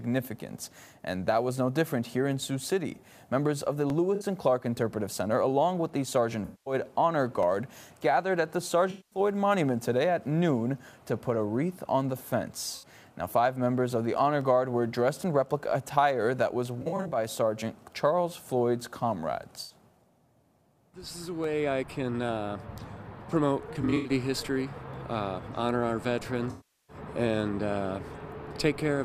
significance. And that was no different here in Sioux City. Members of the Lewis and Clark Interpretive Center, along with the Sergeant Floyd Honor Guard, gathered at the Sergeant Floyd Monument today at noon to put a wreath on the fence. Now, five members of the Honor Guard were dressed in replica attire that was worn by Sergeant Charles Floyd's comrades. This is a way I can. Uh promote community history, uh, honor our veterans, and uh, take care of